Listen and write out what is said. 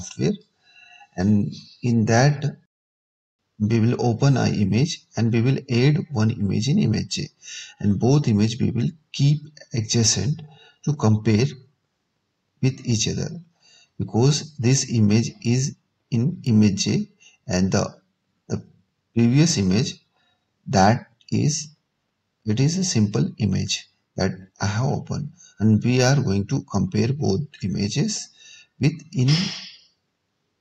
software and in that we will open our image and we will add one image in image and both image we will keep adjacent to compare with each other because this image is in image j and the, the previous image that is it is a simple image that I have opened and we are going to compare both images with in